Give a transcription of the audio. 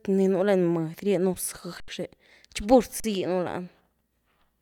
ni nu’ lany mëdy rieny un gus gësh re’, tchi pur rzy nu’ lany.